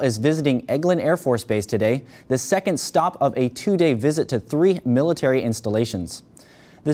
is visiting Eglin Air Force Base today, the second stop of a two day visit to three military installations. The